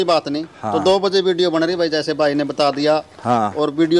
बात नहीं तो हाँ। तो दो बजे वीडियो बन रही भाई जैसे भाई ने बता दिया हाँ। और वीडियो